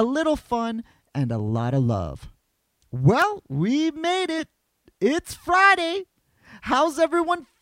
little fun, and a lot of love. Well, we made it. It's Friday. How's everyone